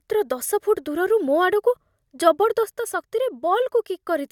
ମାତ୍ର ଦଶ ଫୁଟ୍ ଦୂରରୁ ମୋ ଆଡ଼କୁ ଜବରଦସ୍ତ ଶକ୍ତିରେ ବଲ୍‌କୁ କିକ୍ କରିଥିଲେ।